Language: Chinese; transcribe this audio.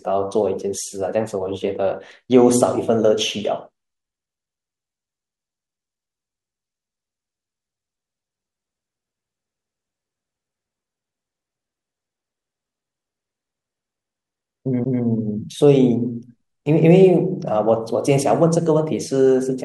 都要做一件事啊。这样子我就觉得又少一份乐趣啊。嗯，所以，因为因为啊、呃我我今天想要问这个问题是是讲